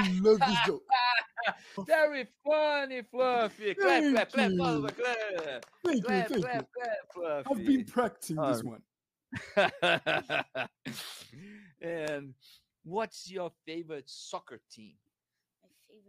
love this joke. Very funny, Fluffy. Clap, thank clap, clap, clap, clap. Thank clap, you, thank clap, you. clap, Fluffy. I've been practicing All this one. and what's your favorite soccer team?